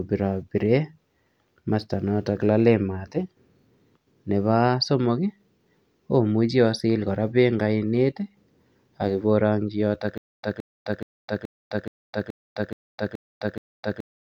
kobirobiren komosto noto nelolen maat ii nepo somok ii omuch osil kora beek en oinet ii ak iborongyi yoto